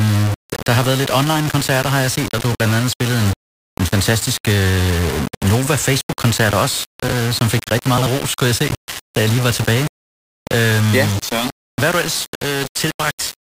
der har været lidt online-koncerter, har jeg set, og du har blandt andet spillet en, en fantastisk øh, Nova Facebook-koncert også, øh, som fik rigtig meget ros, kunne jeg se, da jeg lige var tilbage. Øh, ja, for søren. Hvad har du ellers øh, tilbragt